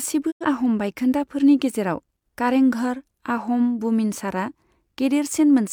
गासिबो आह'म बायखोन्दाफोरनि गेजेराव, कारें घर आह'म बुमिनसारआ गेदेरसिन मोनसे